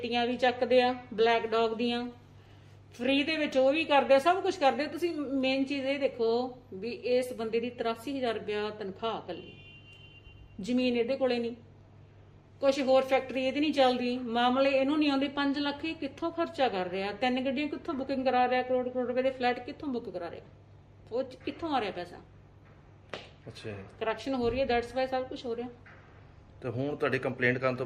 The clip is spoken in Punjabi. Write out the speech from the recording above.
ਪੇਟੀਆਂ ਵੀ ਚੱਕਦੇ ਆ ਬਲੈਕ ਡੌਗ ਦੀਆਂ ਫ੍ਰੀ ਦੇ ਵਿੱਚ ਉਹ ਵੀ ਕਰਦੇ ਸਭ ਕੁਝ ਕਰਦੇ ਤੁਸੀਂ ਮੇਨ ਚੀਜ਼ ਇਹ ਦੇਖੋ ਵੀ ਇਸ ਬੰਦੇ ਦੀ 83000 ਰੁਪਿਆ ਤਨਖਾਹ ਕੱਲੀ ਜ਼ਮੀਨ ਇਹਦੇ ਕੋਲੇ ਨਹੀਂ ਕੁਝ ਹੋਰ ਫੈਕਟਰੀ ਇਹਦੀ ਨਹੀਂ ਚੱਲਦੀ ਮਾਮਲੇ ਇਹਨੂੰ ਨਹੀਂ ਆਉਂਦੇ 5 ਲੱਖ ਇਹ ਕਿੱਥੋਂ ਖਰਚਾ ਕਰ ਰਿਹਾ ਤਿੰਨ ਗੱਡੀਆਂ ਕਿੱਥੋਂ ਬੁਕਿੰਗ ਕਰਾ ਰਿਹਾ ਕਰੋੜ ਕਰੋੜ ਰੁਪਏ ਦੇ ਫਲੈਟ ਕਿੱਥੋਂ ਬੁੱਕ ਕਰਾ ਰਿਹਾ ਉਹ ਕਿੱਥੋਂ ਆ ਰਿਹਾ ਪੈਸਾ ਅੱਛਾ ਕਰੈਕਸ਼ਨ ਹੋ ਰਹੀ ਹੈ ਦੈਟਸ ਵਾਈ ਸਭ ਕੁਝ ਹੋ ਰਿਹਾ ਤੇ ਹੁਣ ਤੁਹਾਡੇ ਕੰਪਲੇਂਟ ਕਰਨ ਤੋਂ